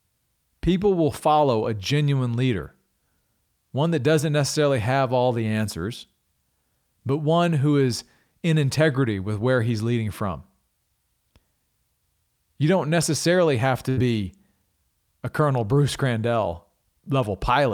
People will follow a genuine leader one that doesn't necessarily have all the answers, but one who is in integrity with where he's leading from. You don't necessarily have to be a Colonel Bruce Crandell level pilot